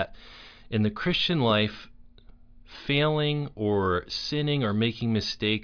in the Christian life, failing or sinning or making mistakes